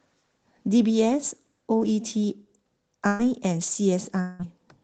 D B S O E T I and C S I